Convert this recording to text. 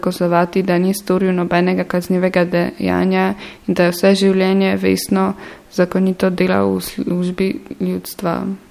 dokazovati, da ni storil nobenega kaznivega dejanja in da je vse življenje vestno in zakonito delal v službi ljudstva.